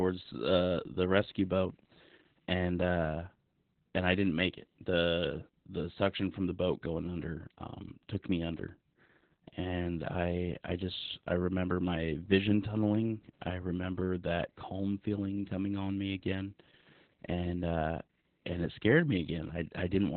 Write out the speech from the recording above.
towards uh, the rescue boat, and uh, and I didn't make it. the The suction from the boat going under um, took me under, and I I just I remember my vision tunneling. I remember that calm feeling coming on me again, and uh, and it scared me again. I I didn't